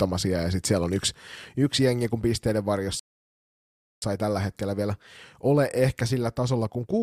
sija ja sitten siellä on yksi, yksi jengi, kun pisteiden varjossa ei tällä hetkellä vielä ole ehkä sillä tasolla, kun